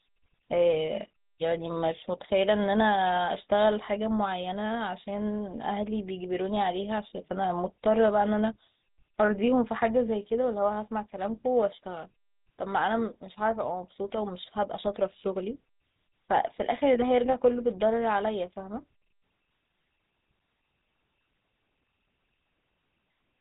إيه يعني مش متخيلة ان انا اشتغل حاجة معينة عشان اهلي بيجبروني عليها عشان فانا مضطرة بقى ان انا ارضيهم في حاجه زي كده ولا هو هسمع كلامكم واشتغل طب ما انا م- مش هعرف ابقى مبسوطه ومش هبقى شاطره في شغلي ففي الاخر ده هيرجع كله بالضرر عليا فاهمه